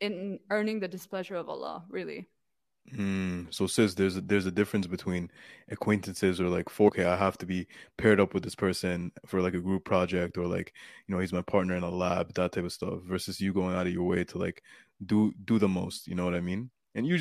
in earning the displeasure of Allah, really. Mm. So says there's a, there's a difference between acquaintances or like forced okay, I have to be paired up with this person for like a group project or like you know he's my partner in a lab, that type of stuff. Versus you going out of your way to like do do the most. You know what I mean? And